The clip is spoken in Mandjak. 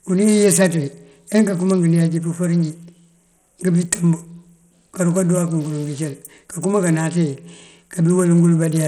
unú uwí yësas wí ajá ngankëma ngëëneej pëfër injí, ngíntamb karuka nguwak ngël ngëëjawí, kankëma kanáaţe kabiwël ngël bandeela.